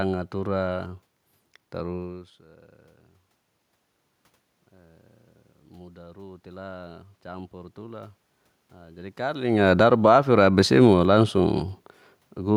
biranga tura tarus muda ru tela campur tula kaling daru bo afira abis imo langsung